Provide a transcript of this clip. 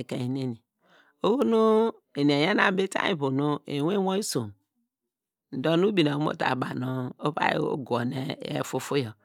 ekein neni, oho nu, eni eyan abitainy ivu nu inwin mi isom dor nu ubinne okunu mu ta ba- a nu uva, ugwone efufuyor